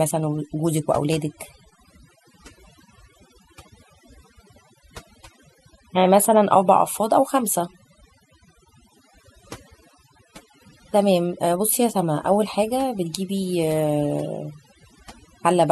مثلا وجوزك واولادك يعني مثلا اربع افراد او خمسة تمام آه بصي يا سما اول حاجة بتجيبي آه، حله